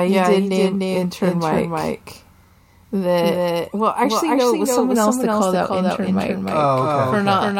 Yeah, he did name intern Mike. That well, actually, no, it was someone else that called out intern Mike. Oh, okay. For